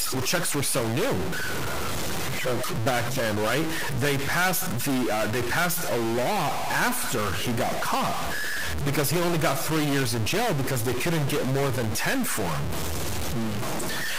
checks were so new sure. back then, right? They passed the uh, they passed a law after he got caught because he only got three years in jail because they couldn't get more than ten for him. Hmm